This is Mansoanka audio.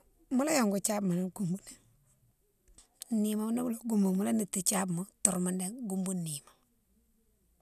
mola yongou diabemalé gounbou nan, nima ni molo gounbouni mola titi diabe ma tourmodé gounbou nima.